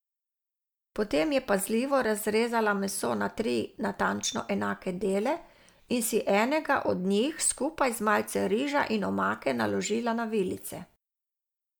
Potem je pazljivo razrezala meso na tri natančno enake dele in si enega od njih skupaj z malce riža in omake naložila na vilice.